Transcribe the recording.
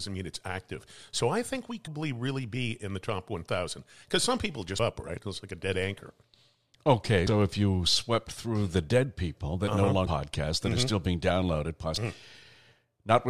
doesn't mean it's active. So I think we could probably really be in the top 1,000 because some people just up, right? It's like a dead anchor. Okay, so if you swept through the dead people that no uh-huh. longer podcasts that are mm-hmm. still being downloaded